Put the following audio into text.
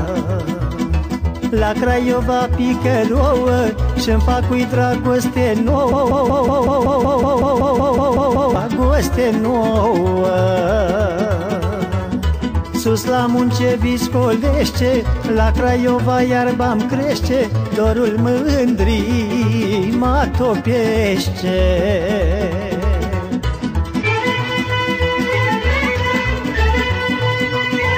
La Craiova pică rouă Și-mi fac cu dragoste nouă dragoste nouă la munce viscolește, La Craiova iarba-mi crește, Dorul mândrii mă topește.